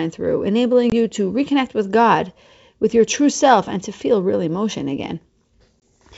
through, enabling you to reconnect with God, with your true self, and to feel real emotion again.